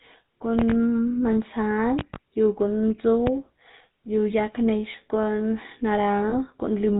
guꞌn mansan, yu guꞌn ndzuw, yu yag nex guꞌn naranj, guꞌn